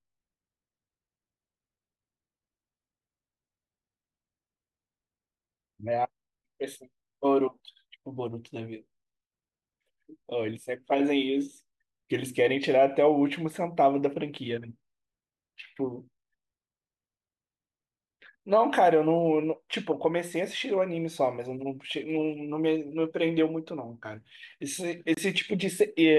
É, esse Boruto, tipo o Boruto da vida. Ó, eles sempre fazem isso, que eles querem tirar até o último centavo da franquia, né? Tipo, Não, cara, eu não, não- Tipo, eu comecei a assistir o anime só, mas eu não, che- não, não me, não me prendeu muito, não, cara. Esse, esse tipo de, se- eh,